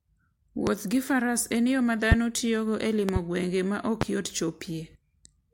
Wuoth gi faras en yo ma dhano tiyogo e limo gwenge ma ok yot chopoe.